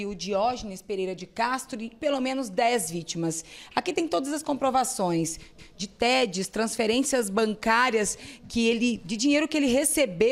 o Diógenes Pereira de Castro e pelo menos 10 vítimas. Aqui tem todas as comprovações de TEDs, transferências bancárias que ele de dinheiro que ele recebeu